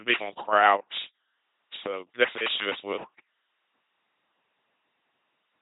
big on crowds, so that's the issue as well.